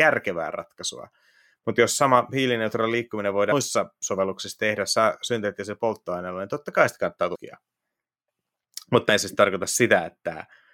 järkevää ratkaisua. Mutta jos sama hiilineutraali liikkuminen voidaan noissa sovelluksissa tehdä synteettisen polttoaineella, niin totta kai sitä kannattaa tutkia. Mutta ei siis tarkoita sitä, että